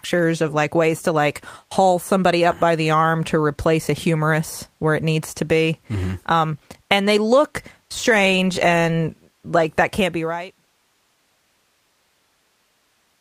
fractures of like ways to like haul somebody up by the arm to replace a humerus where it needs to be mm-hmm. um, and they look strange and like that can't be right but i mean the principle of them isn't